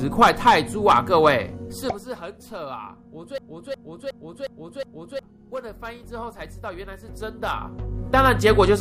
块泰铢啊！各位是不是很扯啊？我最问了翻译之后才知道原来是真的。当然结果就是